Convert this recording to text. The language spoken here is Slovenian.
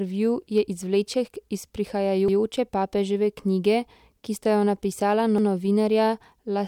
intervju je izvleček iz prihajajoče papeževe knjige, ki sta jo napisala novinarja La